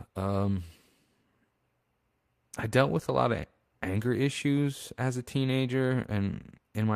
Um, I dealt with a lot of anger issues as a teenager and in my